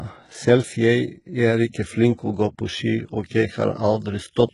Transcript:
Selv, jeg jeg er ikke flink å gå på ski, og jeg har aldri stått